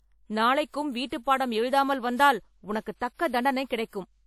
நாளைக்கும் வீட்டுப்பாடம் எழுதாமல் வந்தால் உனக்கு தக்க தண்டனை கிடைக்கும்.